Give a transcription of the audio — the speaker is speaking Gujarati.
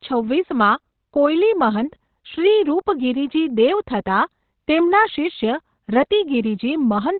છવ્વીસ માં કોયલી મહંત, શ્રી રૂપગિરીજી દેવ થતાં, તેમના શિષ્ય રતિગિરિજી